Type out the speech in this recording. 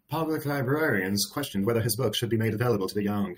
Public librarians questioned whether his books should be made available to the young.